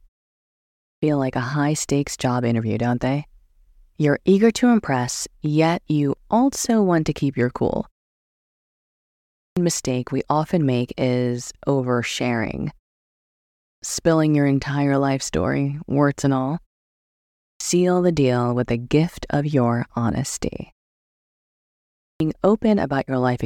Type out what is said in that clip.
feel like a high stakes job interview, don't they? You're eager to impress, yet you also want to keep your cool. mistake we often make is oversharing. spilling your entire life story, warts and all, seal the deal with a gift of your honesty. being open about your life